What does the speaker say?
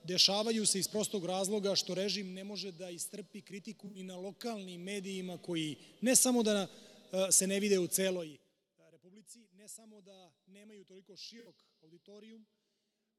dešavaju se iz prostog razloga što režim ne može da istrpi kritiku ni na lokalnim medijima koji ne samo da na E, se ne vide u celoj e, Republici, ne samo da nemaju toliko širok auditorijum,